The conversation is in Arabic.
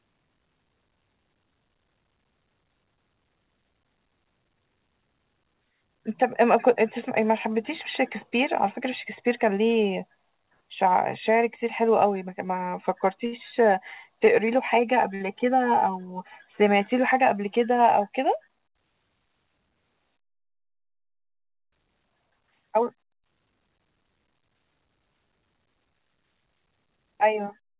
انت ب- ما كنت بتسمعي ما حبيتيش شكسبير على فكرة شكسبير كان ليه شع... شعر كتير حلو قوي ما ما فكرتيش تقري له حاجة قبل كده أو سمعتي له حاجة قبل كده أو كده أو أيوة